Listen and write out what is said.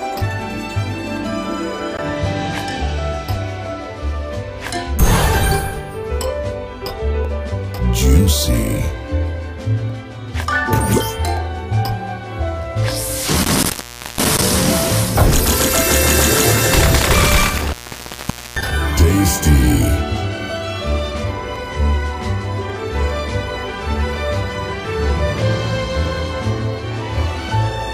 juicy.